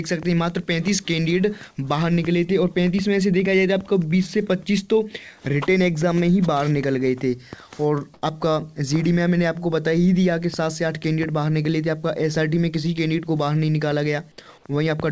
देख सकते हैं मात्र पैंतीस कैंडिडेट बाहर निकले थे और पैंतीस में से देखा जाए तो आपका बीस से पच्चीस तो रिटर्न एग्जाम में ही बाहर निकल गए थे और आपका जी में मैंने आपको बता ही दिया कि सात से आठ कैंडिडेट बाहर निकले थे आपका एस में किसी कैंडिडेट को बाहर नहीं निकाला गया वहीं आपका